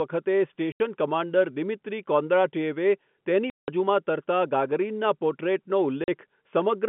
વખતે, station commander Dmitry કોન્દ્રાટ્યેવે તેની બાજુમાં તરતા ગાગરીનનાં પોટ્રેટનો ઉલ્લેખ 'સમગ્ર